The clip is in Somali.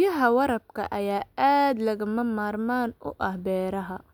Biyaha waraabka ayaa aad lagama maarmaan u ah beeraha.